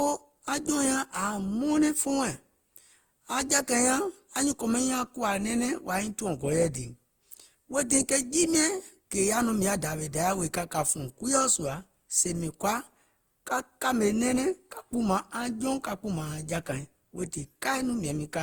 aŋ jɔùŋ nyaŋ ȧŋ yaȧ mɔɔnɛŋ fuɔŋ wɛɛ̀ŋ, aŋ jɔ̀àkàiŋ nyȧŋ, anyuùŋ kòmaŋ nyiŋ nyȧŋ kuwȧ nɛɛnɛŋ wèè aŋ nyiŋ tùȧŋ gɔ̀ɔ̀yɛ dìì, weètii ke jii miɛ̀ŋ kè yaȧ nɔŋ mìŋ yaȧ dȧȧwè Dayà wèè ka kȧ fùɔ̀ŋ kuiɔ̀ sùà, sèè mìŋ kɔ̀à ka kȧmè nɛɛnɛŋ ka kpùùmȧŋ aŋ jɔùŋ, ka kpùùmȧŋ aŋ jɔ̀ȧkȧìŋ, weètii kai nɔŋ miȧŋ miŋ ka